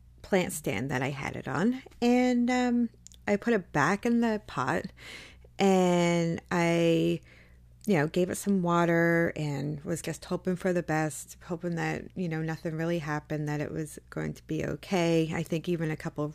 plant stand that I had it on, and um, I put it back in the pot, and I, you know, gave it some water and was just hoping for the best, hoping that you know nothing really happened, that it was going to be okay. I think even a couple